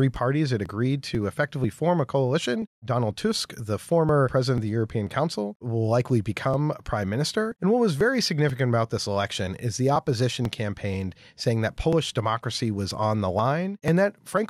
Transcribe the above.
parties that agreed to effectively form a coalition. Donald Tusk, the former president of the European Council, will likely become prime minister. And what was very significant about this election is the opposition campaigned saying that Polish democracy was on the line and that frankly